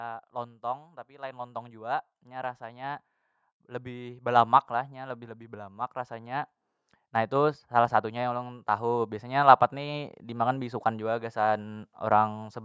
lontong tapi lain lontong jua nya rasanya lebih belamak lah nya lebih- lebih belamak rasanya na itu salah satu nya ulun tahu biasanya lapat ni dimakan disukan jua gasan urang